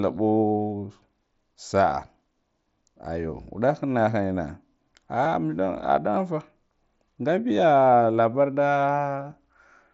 baa sa'a aya waddakh annaha enna ah medan ah adunfa ngabiya labar da